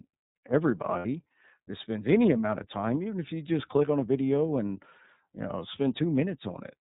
everybody that spends any amount of time even if you just click on a video and you know spend two minutes on it